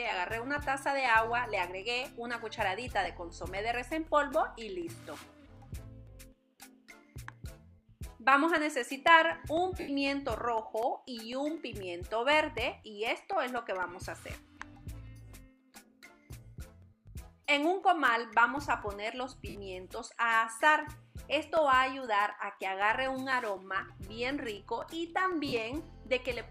agarré una taza de agua, le agregué una cucharadita de consomé de res en polvo y listo. Vamos a necesitar un pimiento rojo y un pimiento verde y esto es lo que vamos a hacer. En un comal vamos a poner los pimientos a asar. Esto va a ayudar a que agarre un aroma bien rico y también de que le